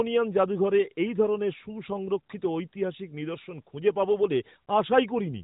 জাদুঘরে এই ধরনের সুসংরক্ষিত ঐতিহাসিক নিদর্শন খুঁজে পাব বলে আশাই করিনি!